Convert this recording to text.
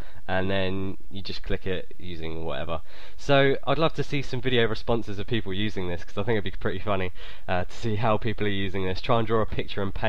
and then you just click it using whatever. So I'd love to see some video responses of people using this because I think it'd be pretty funny uh, to see how people are using this. Try and draw a picture and